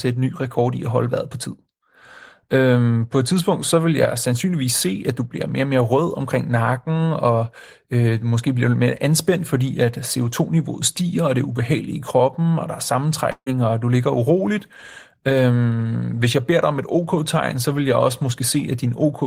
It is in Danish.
sætte ny rekord i at holde vejret på tid. Øhm, på et tidspunkt, så vil jeg sandsynligvis se, at du bliver mere og mere rød omkring nakken, og øh, måske bliver lidt mere anspændt, fordi at CO2-niveauet stiger, og det er ubehageligt i kroppen, og der er sammentrækning, og du ligger uroligt. Øhm, hvis jeg beder dig om et OK-tegn, så vil jeg også måske se, at din OK-tegn